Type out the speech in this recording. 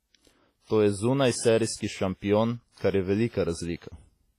To je zunajserijski šampion, kar je velika razlika.